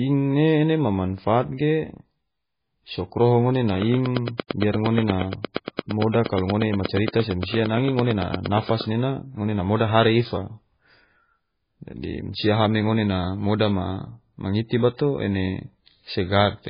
ing ne ene ma manfaat ge, so kroho ngone na ing, biar ngone na moda kalo ngone macarita se mansia nange ngone na nafas nena ngone na moda hare ifa, dadi mansia hame ngone na moda ma mangiti bato ene segar